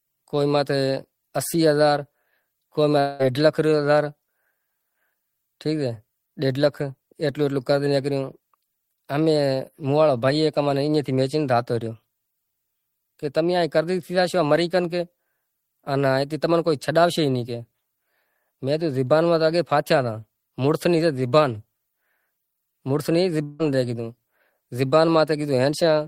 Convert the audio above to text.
میں ایئں قائداعظم مطلب اسکول میں امیں تقریبن بئے ترن ڈیہن پہریں تقریبن قائداعظم روں انتظار راکھتا مطلب جکو مطلب ای بارانہں جھنڈو تھئے گیو ائیں ریلوں وغیرا کاڈھتا موٹر سینکلاں ماہ جکو